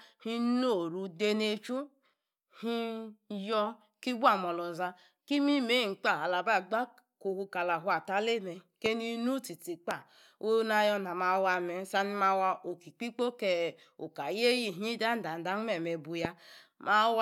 ni buuoru dei neichu inyoor ki bua olami oloza. Ki imi meim kpa alaba gba kofu me kala a fua talei me, kein nutchi tchi kpaa. Onu na yoor nama wame. Sani ma waa oki kpikpo, kei oka yeinyi dan dan me me bu ya, mawa